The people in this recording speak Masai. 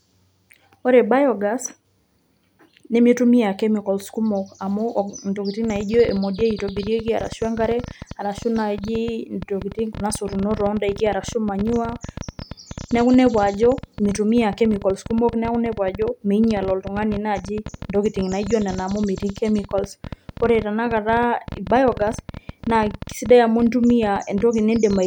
Kore biogas nemeitumia chemicals kumok amu ntokitin naijo emodiei eitobirieki arashu nkare, arashu najii kuna surunoot e ndaaki arashu manure neeku neikoo ajo meitumia chemicals kumok neeku neikoo meinyaal oltung'ani najii ntoki naijo nenia amu meeti chemicals. Ore tana kaata biogas naa kesidai amu idiim niitumia ntokii indim